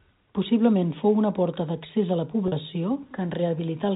Possiblement fou una porta d'accés a la població que en rehabilitar el